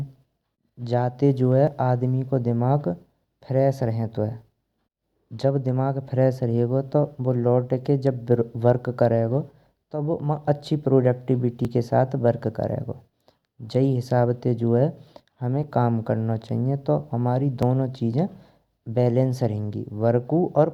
जाते हो है, आदमी को दिमाग फ्रेश रहेंतुए जब दिमाग फ्रेश रहगो। तो जब बूँ लौट के वर्क करगो तो बूँ मा अची प्रोडक्टिविटी के साथ वर्क करगो जाऐ हिसाब तें हमें काम करनो चाहियेँ तो हमारी दोनौं चीजें बैलेंस रहेंगीं वर्कउ और